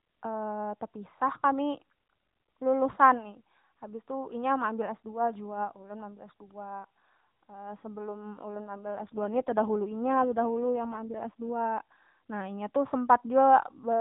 tepisah kami lulusan ni, inya meambil s2 jua ulun meambil s2 sebelum ulun meambil s2 ni tedahulu inya bedahulu yang meambil s2 nah inya tu sempat jua